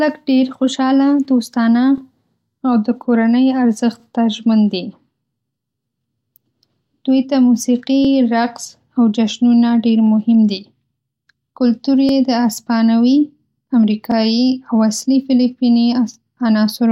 ډېر خوشاله، دوستانه او د کورنۍ ارزښت ته ژمن دي. دوی ته موسیقي، رقص او جشنونه ډېر مهم دي. کلتور یې د اسپانوي، امریکايي او اصلي فلیپیني عناصرو